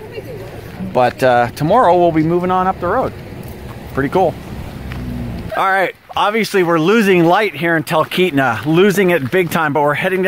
But uh, tomorrow we'll be moving on up the road. Pretty cool. All right, obviously we're losing light here in Talkeetna, losing it big time, but we're heading